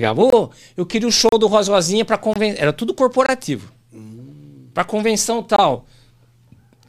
ligava, ô, eu queria o show do Rosozinha para convenção. Era tudo corporativo. Hum. Para convenção tal.